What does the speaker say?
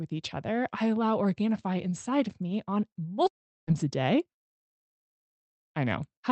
with each other. I allow Organifi inside of me on multiple times a day. I know. How